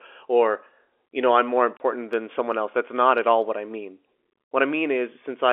or you know I'm more important than someone else. That's not at all what I mean. What I mean is since